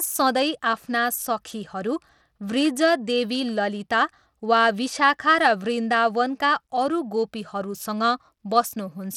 सधैँ आफ्ना सखीहरू वृज देवी ललिता वा विशाखा र वृन्दावनका अरु गोपीहरूसँग बस्नुहुन्छ।